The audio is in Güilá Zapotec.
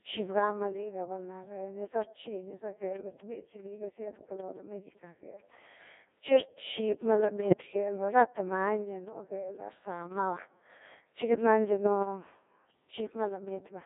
rchiby gama liga velna re nicklarchi, nickla geltubichysi liga siedu caloo, lama gidica lo gel tchi rchiby ma la bmiety gel va, rathe many ni nú gel’a rza va, tchi queity nandinu rchiby ma la bmiety va